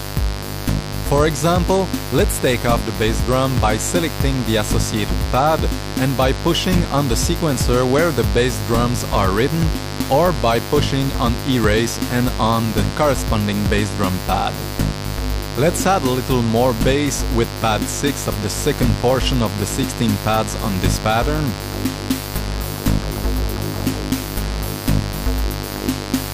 For example, let's take off the bass drum by selecting the associated pad and by pushing on the sequencer where the bass drums are written, or by pushing on Erase and on the corresponding bass drum pad. Let's add a little more bass with pad 6 of the second portion of the 16 pads on this pattern.